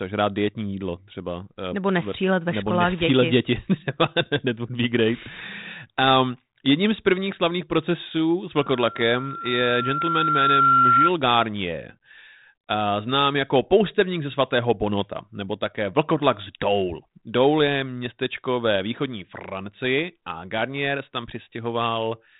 co, žrát dietní jídlo třeba. Eh, nebo nestřílet ve školách nebo nestřílet děti. děti třeba, that would be great. Um, jedním z prvních slavných procesů s vlkodlakem je gentleman jménem Gilles Garnier. Uh, znám jako poustevník ze svatého Bonota, nebo také vlkodlak z Doul. Doul je městečko ve východní Francii a Garnier se tam přistěhoval